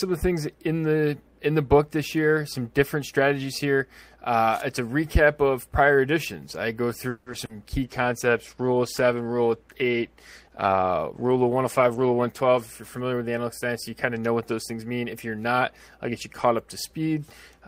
some of the things in the in the book this year, some different strategies here. Uh, it's a recap of prior editions. I go through some key concepts: Rule of Seven, Rule of Eight, uh, Rule of 105, Rule of 112. If you're familiar with the Analytics Dynasty, you kind of know what those things mean. If you're not, I'll get you caught up to speed.